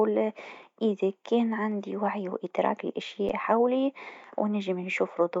زادة، إذا كان عندك شعور بالواقع حول العالم من حولك، هذا ينجم يكون